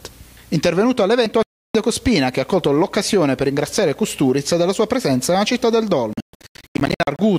Intervenuto all'evento anche sindaco Spina, che ha colto l'occasione per ringraziare Custurizza della sua presenza nella città del Dolmen. In maniera arguta